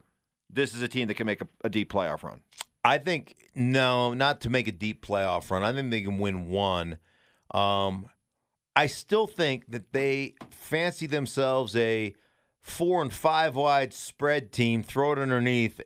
this is a team that can make a, a deep playoff run? I think no, not to make a deep playoff run. I think they can win one. Um, I still think that they fancy themselves a four and five wide spread team. Throw it underneath,